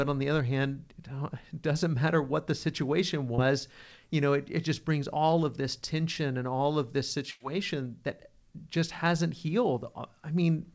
on the other hand, it doesn't matter what the situation was. You know, it, it just brings all of this tension and all of this situation that just hasn't healed. Uh, I mean,